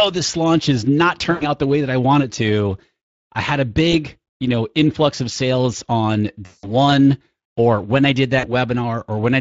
this launch is not turning out the way that I want it to. I had a big, you know, influx of sales on one or when I did that webinar or when I